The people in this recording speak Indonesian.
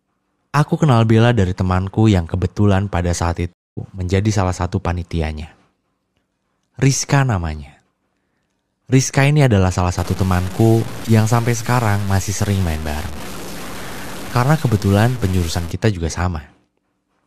Aku kenal Bella dari temanku yang kebetulan pada saat itu menjadi salah satu panitianya. Rizka namanya. Rizka ini adalah salah satu temanku yang sampai sekarang masih sering main bareng. Karena kebetulan penjurusan kita juga sama.